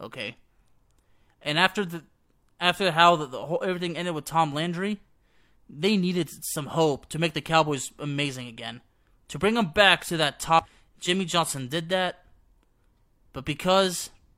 okay, and after the after how the, the whole everything ended with Tom Landry, they needed some hope to make the Cowboys amazing again, to bring them back to that top Jimmy Johnson did that, but because